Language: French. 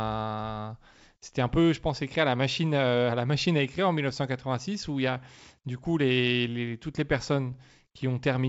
un. C'était un peu, je pense, écrit à la machine euh, à, la machine à écrire en 1986 où il y a du coup les, toutes les personnes qui ont